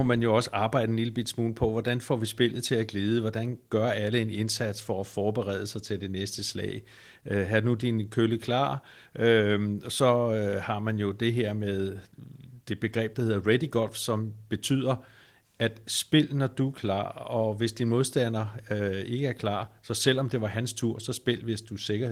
man jo også arbejde en lille bit smule på, hvordan får vi spillet til at glide, hvordan gør alle en indsats for at forberede sig til det næste slag. Øh, har nu din kølle klar, øh, så øh, har man jo det her med det begreb, der hedder ready golf, som betyder, at spil, når du er klar, og hvis din modstander øh, ikke er klar, så selvom det var hans tur, så spil, hvis du